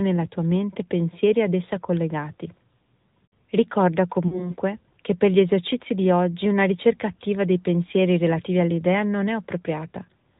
nella tua mente pensieri ad essa collegati. Ricorda comunque che per gli esercizi di oggi una ricerca attiva dei pensieri relativi all'idea non è appropriata